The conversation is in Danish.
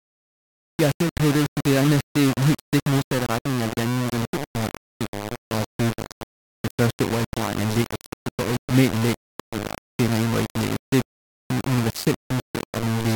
jeg er selv phd studerende Det er en helt stik modsatte retning af, hvordan min religion forholder sig til viden og at søge viden. Det første ord i Koranen er læs. Der står ikke mænd læs, eller kvinder, I må ikke læse. Det er sådan et universelt budskab om at